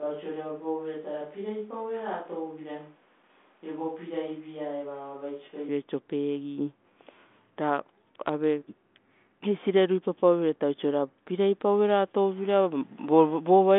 ra oisiore avapaivere ro pilai-pauvere touvira evo pilai via eva oa vaisi paiveira oiso peggi. Ra aue kisire ruipapauvere oiso ita ra pilai pauera touvira, vovai rutu vo vovai